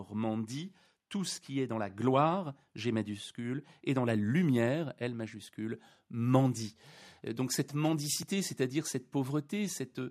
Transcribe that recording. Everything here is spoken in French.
mendient, tout ce qui est dans la gloire, G majuscule, et dans la lumière, L majuscule, mendie. Euh, donc cette mendicité, c'est-à-dire cette pauvreté, cette,